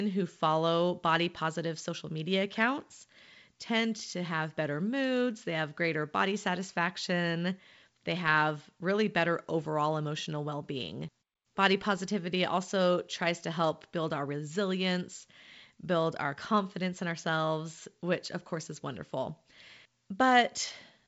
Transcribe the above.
who follow body positive social media accounts tend to have better moods, they have greater body satisfaction, they have really better overall emotional well being. Body positivity also tries to help build our resilience, build our confidence in ourselves, which of course is wonderful. But